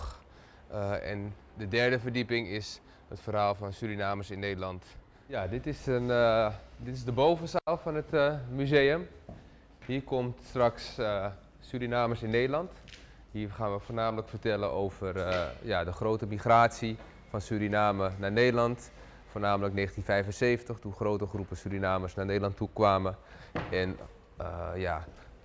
en de derde verdieping is het verhaal van Surinamers in Nederland. Ja, dit is, een, dit is de bovenzaal van het museum. Hier komt straks Surinamers in Nederland. Hier gaan we voornamelijk vertellen over eh, ja, de grote migratie van Suriname naar Nederland. Voornamelijk 1975, toen grote groepen Surinamers naar Nederland toe kwamen. En eh, ja,